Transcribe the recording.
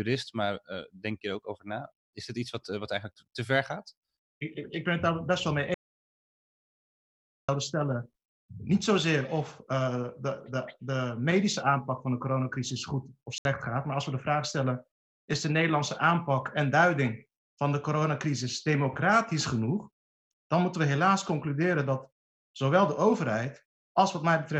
jurist, maar denk je er ook over na? is dit iets wat, eh, wat eigenlijk te ver gaat? Ik, ik ben het daar best wel mee zouden stellen, niet zozeer of eh, de, de, de medische aanpak van de coronacrisis goed of slecht gaat, maar als we de vraag stellen, is de Nederlandse aanpak en duiding van de coronacrisis democratisch genoeg? Dan moeten we helaas concluderen dat zowel de overheid als wat mij betreft